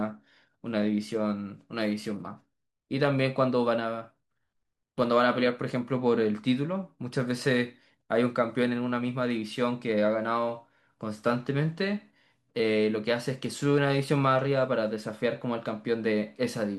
una, una división, una división más. Y también cuando van a cuando van a pelear, por ejemplo, por el título. Muchas veces hay un campeón en una misma división que ha ganado constantemente. eh, lo que hace es que sube una división más arriba para desafiar como al campeón de esa